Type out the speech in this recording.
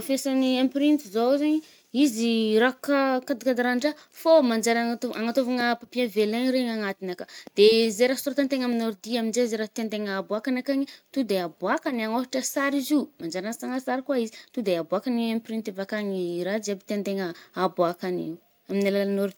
fiasan’ny imprinty zao zaigny, izy raha ca-cad-cadre ndraha fô manjary anàtô-anatôvagna papier velin regny anatigny aka. De zay raha soratantegna amin’ny ordi aminje, zay raha tiàntegna aboàkany akàgny, to de aboàkagny agny. Ôhatra sary izio, manjary anasagna sary koà izy. To de aboàkagny i-imprinty avàkagny i raha jiaby tiàntegna aboàkanigny, amin’ny alalan’ny